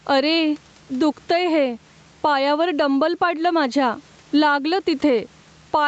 अरे! दुखतंय हे. पायावर डंबल पाडलं माझ्या, लागलं तिथे. पाय